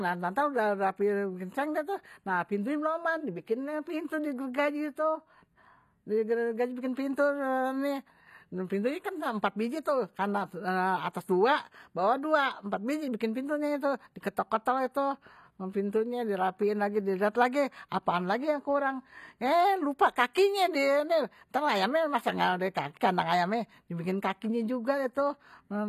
ntar udah rapi dari bikin seng dah tuh, pintunye belonan, dibikinin pintu digergaji tuh, die gergaji bikin pintu, pintunye kan empat biji tuh atas dua bawah dua, empat biji dia bikin pintu tuh, diketok ketok deh tuh pintunye dirapihin, dilihat lagi apaan yang kurang eh lupa kakinye ntar ayamnye masa ga ada kakinye kendang ayamnye kakinye juga deh tuh.